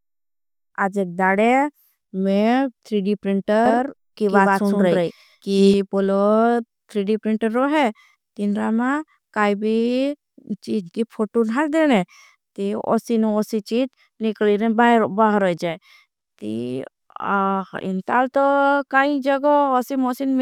आज एक दाड़े में प्रिंटर की वाद सुन रहे हैं की पोलो प्रिंटर रहे। तिन्रा मा काई भी चीज की फोटो ढाल देने ती ओसी नो ओसी। चीज निकली रहें बाहर रहें जाएं ती इन ताल। तो काईं जगों ओसी मौसीन